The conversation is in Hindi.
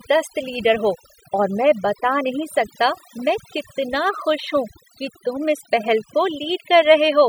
ज़बरदस्त लीडर हो और मैं बता नहीं सकता मैं कितना खुश हूँ कि तुम इस पहल को लीड कर रहे हो।